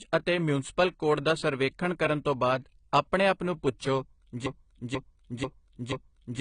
ਅਤੇ municipal code ਦਾ ਸਰਵੇਖਣ ਕਰਨ ਤੋਂ ਬਾਅਦ, ਆਪਣੇ ਆਪ ਨੂੰ ਪੁੱਛੋ